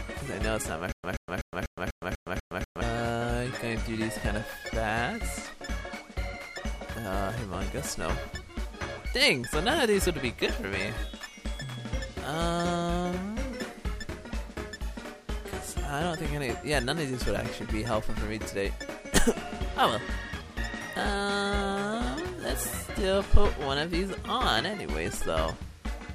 know it's not my Uh, can I do these kind of fast? Uh, humongous? No. Dang, so none of these would be good for me. Um... I don't think any- yeah, none of these would actually be helpful for me today. oh well. Um, let's still put one of these on anyways, though.